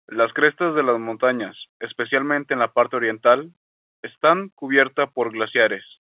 Las crestas de las montañas, especialmente en la parte oriental, están cubierta por glaciares.